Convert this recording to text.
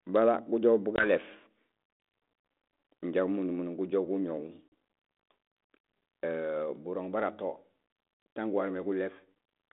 bala gujoow bu galééf, inja gumundum mundun gujoow guñoow burooŋ bara to taan guwaréén mé guléét